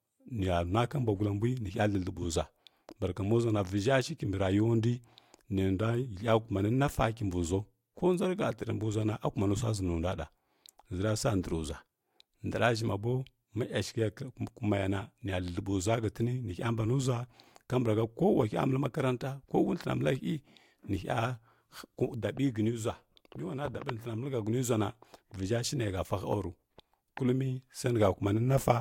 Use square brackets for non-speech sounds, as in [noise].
nəya-nəya nwa mbwa gulla mbwi nəhya thləthləbə ʒwa barka ma ʒwa na vəʒha shi kimbi rayəu ndwi nə ndwa thla kuma ni nafa kimbi ʒwao ko iyndʒa rə ka tərə nbə ʒwa na o kuma nə swa ʒamə nə ha ɗa həʒəra sa ndərə ʒwa ndəra ʒhi ma bo ma gashəgha ya kər kuma ya na nə ya thləɓə ʒwa hətəni kamɓarka kə wa hya məllə makaranta ko wothləna məlla hyi nə hya daɓəi hənə ʒwa mə w a na [noise] daɓə rə thləna məlləha həni ʒwa na kullumi sai nə ha kumani nafa.